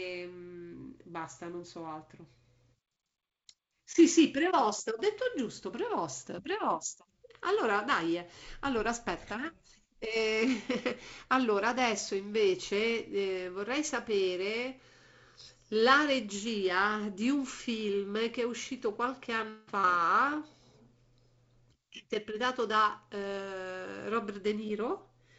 mhmm, basta, non so altro. Sì, sì, Prevost, ho detto giusto, Prevost, Prevost. Allora, dai, eh. allora aspetta. eh. Eh, allora, adesso invece eh, vorrei sapere la regia di un film che è uscito qualche anno fa, interpretato da eh, Robert De Niro,